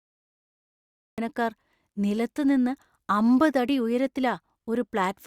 ജീവനക്കാർ നിലത്തു നിന്ന് അമ്പത് അടി ഉയരത്തിലാ ഒരു